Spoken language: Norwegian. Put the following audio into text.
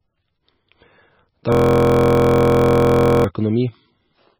Da voodooøkonomi.